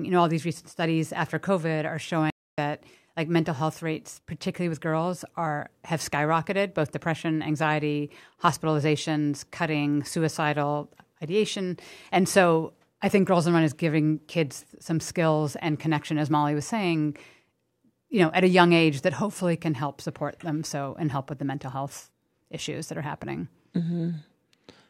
you know, all these recent studies after COVID are showing that like mental health rates, particularly with girls, are have skyrocketed. Both depression, anxiety, hospitalizations, cutting, suicidal ideation, and so I think Girls in Run is giving kids some skills and connection, as Molly was saying, you know, at a young age that hopefully can help support them so and help with the mental health issues that are happening. Mm-hmm.